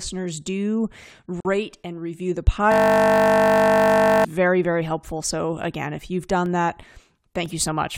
listeners do rate and review the podcast. very, very helpful. So, again, if you've done that, thank you so much